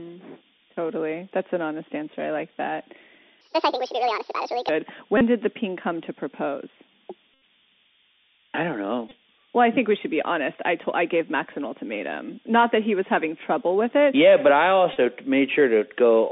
Mm-hmm. Totally. That's an honest answer. I like that. This, I think, we should be really honest about is really good. When did the ping come to propose? I don't know. Well, I think we should be honest. I told I gave Max an ultimatum. Not that he was having trouble with it. Yeah, but I also made sure to go